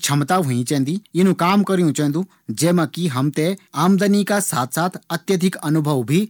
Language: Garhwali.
क्षमता होइ चैन्दी। इनु काम करियु चैन्दु जैमा हम थें आमदनी का साथ मा ज्यादा से ज्यादा अनुभव भी